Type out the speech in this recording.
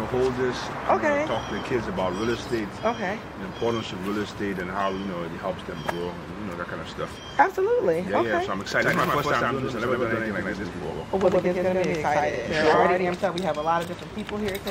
hold this. Okay. talk to the kids about real estate. Okay. The importance of real estate and how you know it helps them grow. You know that kind of stuff. Absolutely. Yeah, okay. yeah. So I'm excited. This is my first time doing this. I've never done anything like this before. Oh, well, the kids are gonna be excited. They're sure? already amped up. We have a lot of different people here